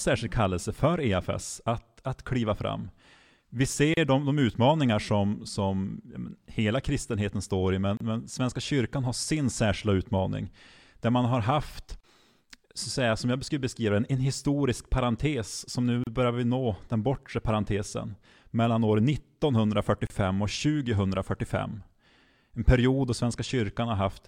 särskild kallelse för EFS att, att kliva fram. Vi ser de, de utmaningar som, som hela kristenheten står i, men, men Svenska kyrkan har sin särskilda utmaning. Där man har haft, så säga, som jag skulle beskriva en, en historisk parentes, som nu börjar vi nå den bortre parentesen, mellan år 1945 och 2045 en period då Svenska kyrkan har haft